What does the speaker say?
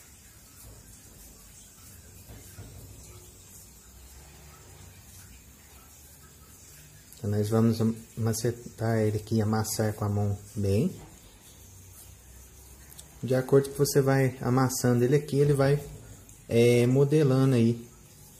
Então, nós vamos macetar ele aqui, amassar com a mão bem. De acordo que você vai amassando ele aqui, ele vai é, modelando aí